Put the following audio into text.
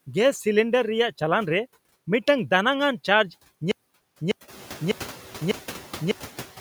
gas cylinder ᱨᱮᱭᱟᱜ ᱪᱟᱞᱟᱱᱨᱮ ᱢᱤᱫᱴᱟᱝ ᱫᱟᱱᱟᱝᱼᱟᱱ ᱪᱟᱨᱡᱽ ᱞᱟᱹᱜᱤᱫ